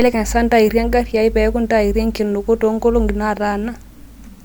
kaibeleny saa ntairri engari aai peeku ntairi e nkinuku too nkolongi nataana